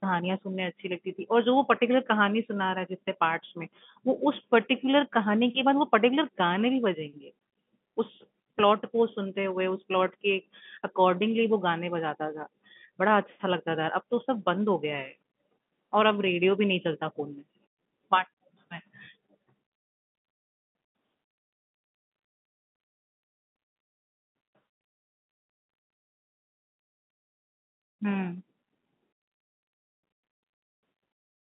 कहानियां सुनने अच्छी लगती थी और जो वो पर्टिकुलर कहानी सुना रहा है जितने पार्ट्स में वो उस पर्टिकुलर कहानी के बाद वो पर्टिकुलर गाने भी बजेंगे उस प्लॉट को सुनते हुए उस प्लॉट के अकॉर्डिंगली वो गाने बजाता था बड़ा अच्छा लगता था अब तो सब बंद हो गया है और अब रेडियो भी नहीं चलता फोन में स्मार्टफोन्स में हम्म